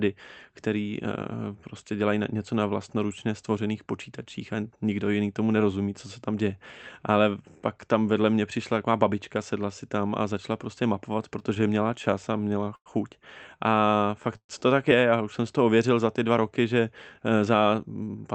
který uh, prostě dělají něco na vlastnoručně stvořených počítačích a nikdo jiný tomu nerozumí, co se tam děje. Ale pak tam vedle mě přišla taková babička, sedla si tam a začala prostě mapovat, protože měla čas a měla chuť. A fakt to tak je, já už jsem z toho věřil za ty dva roky, že uh, za